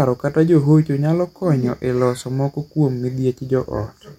paro kata johocho nyalo konyo e loso moko kuom midhiech joot.